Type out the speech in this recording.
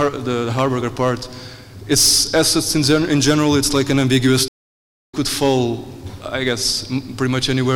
the Harberger part, it's assets in, gen in general, it's like an ambiguous could fall, I guess, pretty much anywhere.